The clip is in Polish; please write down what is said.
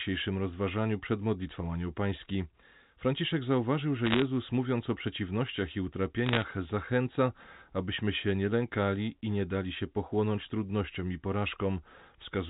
dzisiejszym rozważaniu przed modlitwą Anioł Pański. Franciszek zauważył, że Jezus, mówiąc o przeciwnościach i utrapieniach, zachęca, abyśmy się nie lękali i nie dali się pochłonąć trudnościom i porażkom, wskazuje